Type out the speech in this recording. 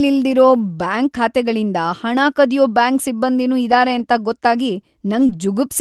bank ಖಾತೆಗಳಿಂದ ಹಣ ಕದ್ಯೋ ಬ್ಯಾಂಕ್ ಸಿಬ್ಬಂದಿನೂ ಇದಾರೆ ಅಂತ ಗೊತ್ತಾಗಿ ನಂಗ್‌ ಜುಗುಪ್ಸೆ